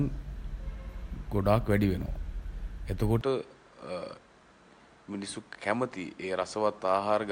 ගොඩාක් වැඩි වෙනවා. එතකොට මිනිස්සු කැමතියි ඒ රසවත් ආහාර